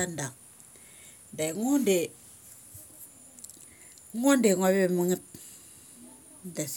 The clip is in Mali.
dak, ai ngo de ngo de ngua ve ma ngeth dasik